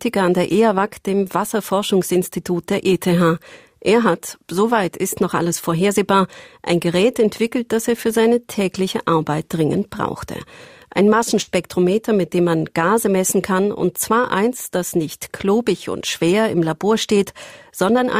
an der EAWAG, dem Wasserforschungsinstitut der ETH. Er hat, soweit ist noch alles vorhersehbar, ein Gerät entwickelt, das er für seine tägliche Arbeit dringend brauchte. Ein Massenspektrometer, mit dem man Gase messen kann, und zwar eins, das nicht klobig und schwer im Labor steht, sondern